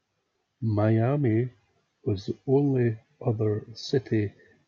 Miami was the only other city